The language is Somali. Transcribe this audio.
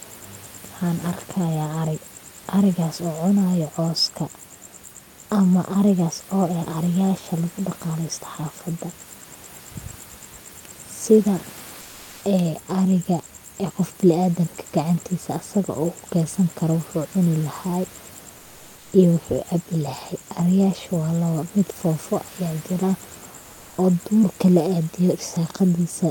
Waxan arkaya ari, arigaas oo cunayo coska ama arigas oo eh ariyasha lugu dhaqaleysto xaafada, sida ee ariga qof bini Adam gacantiisa asaga uu kukensan karo wuxuu cuni lahay iyo wuxuu cambi lahay, ariyasha waa laba, mid foofo aya jiraa oo duurka la aadiyo, irsaqadiisa